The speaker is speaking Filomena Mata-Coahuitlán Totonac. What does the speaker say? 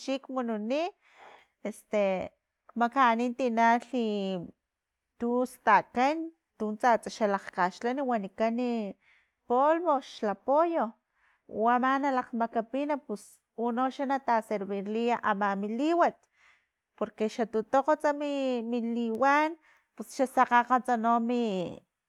chik mununi "este" makani tinalhi tustakan tu tsatsa lakgkaxlhawa wanikani polvo xa pollou, ama nalakgmakapin pus uno xa natacervirliya ama mi liwat, porque xa tutokgotsa mi mi liwam pus xa sakgakga tsama no mi-